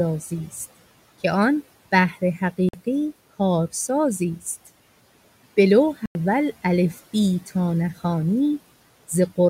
مجازی است که آن بهر حقیقی کارسازی است. بلو اول الف بی تا نخانی ز